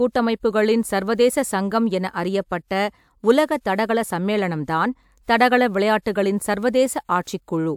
கூட்டமைப்புகளின் சர்வதேச சங்கம் என அறியப்பட்ட உலக தடகள சம்மேளனம் தான் தடகள விளையாட்டுகளின் சர்வதேச ஆட்சிக் குழு.